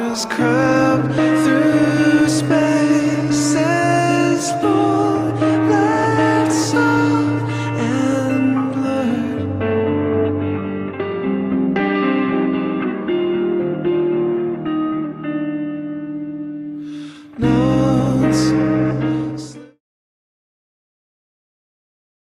crept through space soft and blurred. slipped under.